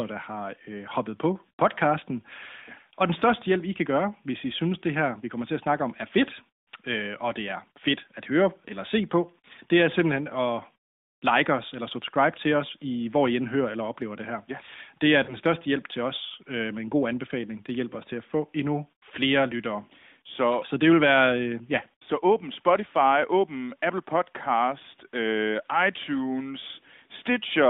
der har øh, hoppet på podcasten. Ja. Og den største hjælp, I kan gøre, hvis I synes, det her, vi kommer til at snakke om, er fedt, øh, og det er fedt at høre eller se på, det er simpelthen at like os eller subscribe til os, i hvor I end hører eller oplever det her. Ja. Det er største hjælp til os øh, med en god anbefaling. Det hjælper os til at få endnu flere lyttere. Så, så det vil være, øh, ja. Så åben Spotify, åben Apple Podcast, øh, iTunes, Stitcher,